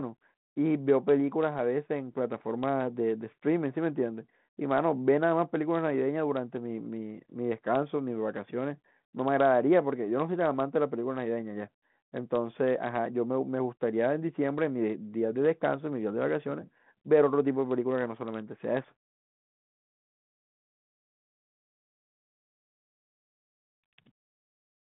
mano, y veo películas a veces en plataformas de, de streaming, ¿sí me entiendes? Y, mano, ve nada más películas navideñas durante mi, mi, mi descanso, mis vacaciones no me agradaría porque yo no soy tan amante de las películas navideñas ya. Entonces, ajá, yo me, me gustaría en diciembre, en mis de- días de descanso, en mis días de vacaciones, ver otro tipo de película que no solamente sea eso.